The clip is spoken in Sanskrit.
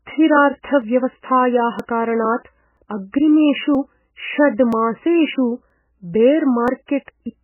अस्थिरार्थव्यवस्थायाः कारणात् अग्रिमेषु षड् मासेषु बेर् मार्केट्